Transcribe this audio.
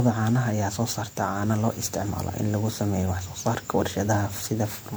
caanaha ayaa soo saarta caano loo isticmaalo in lagu sameeyo wax soo saarka warshadaha sida